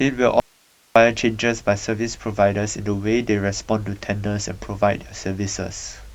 it will also require changes by service providers in the way they respond to tenders and provide their services